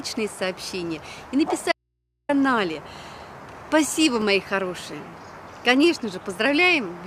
личные сообщения, и написали канале. Спасибо, мои хорошие. Конечно же, поздравляем